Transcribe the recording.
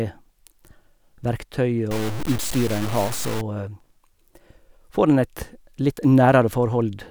verktøyet og utstyret en har, så får en et litt nærere forhold